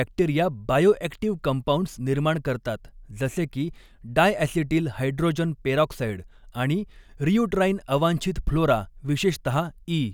Bacteria bioactive compounds निर्माण करतात जसेकी डायॲसिटिल हायड्रोजन पेरॉक्साइड आणि रियूटराइन अवांछित फ्लोरा विशेषतः ई.